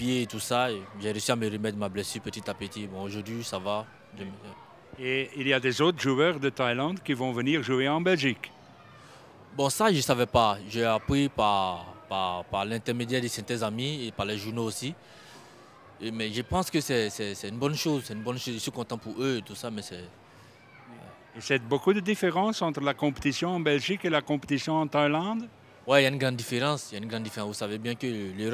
et tout ça, j'ai réussi à me remettre ma blessure petit à petit. Bon, aujourd'hui, ça va. Et il y a des autres joueurs de Thaïlande qui vont venir jouer en Belgique. Bon, ça, je ne savais pas. J'ai appris par, par, l'intermédiaire de certains amis et par les journaux aussi. mais je pense que c'est une bonne chose. C'est une bonne chose. Je suis content pour eux tout ça, mais c'est c'est beaucoup de différence entre la compétition en Belgique et la compétition en Thaïlande Oui, il y a une grande différence. y a une grande différence. Vous savez bien que l'Europe,